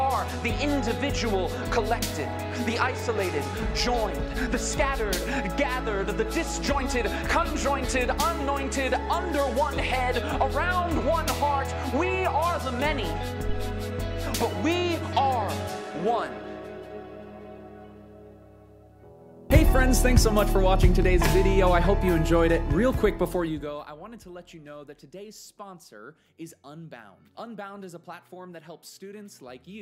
are the individual collected, the isolated joined, the scattered gathered, the disjointed conjointed, anointed under one head, around one heart. We are the many, but we are one. friends, thanks so much for watching today's video. I hope you enjoyed it. Real quick before you go, I wanted to let you know that today's sponsor is Unbound. Unbound is a platform that helps students like